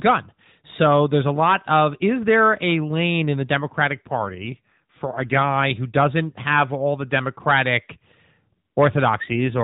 pro-gun, so there's a lot of is there a lane in the Democratic Party for a guy who doesn't have all the Democratic orthodoxies